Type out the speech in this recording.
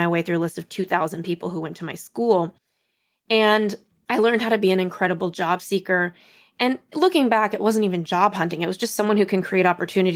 my way through a list of 2,000 people who went to my school. And I learned how to be an incredible job seeker. And looking back, it wasn't even job hunting. It was just someone who can create opportunities